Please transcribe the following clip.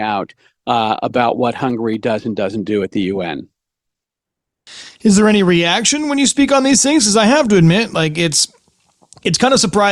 out uh, about what Hungary does and doesn't do at the UN. Is there any reaction when you speak on these things? Because I have to admit, like it's it's kind of surprising